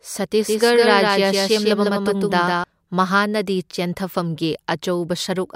ꯁꯠꯇꯤꯁꯒꯔ ꯔꯥꯖ꯭ꯌ ꯁꯦꯝꯂꯕ ꯃꯇꯨꯡꯗ ꯃꯍꯥꯅꯗꯤ ꯆꯦꯟꯊꯐꯝꯒꯤ ꯑꯆꯧꯕ ꯁꯔꯨꯛ